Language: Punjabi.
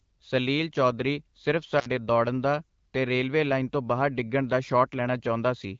ਸਲੀਲ ਚੌਧਰੀ ਸਿਰਫ ਸਾਡੇ ਦੌੜਨ ਦਾ ਤੇ ਰੇਲਵੇ ਲਾਈਨ ਤੋਂ ਬਾਹਰ ਡਿੱਗਣ ਦਾ ਸ਼ਾਟ ਲੈਣਾ ਚਾਹੁੰਦਾ ਸੀ.